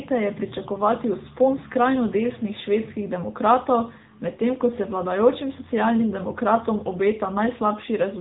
je pričakovati vzpon skrajno desnih Švedskih demokratov, medtem ko se vladajočim socialnim demokratom obeta najslabši